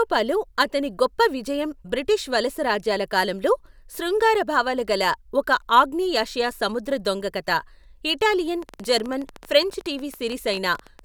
ఐరోపాలో, అతని గొప్ప విజయం బ్రిటిష్ వలసరాజ్యాల కాలంలో, శృంగార భావాలు గల ఒక ఆగ్నేయాసియా సముద్ర దొంగ కథ, Italian, German, French TV series అయిన